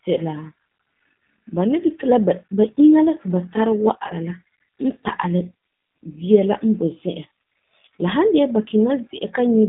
de la ba ni dikɛ la ba inya la ti ba tara wa'ara la n pa'alɛ dia la n boi zi'an. La san de ba kiŋɛ la zi'an ta nyɛ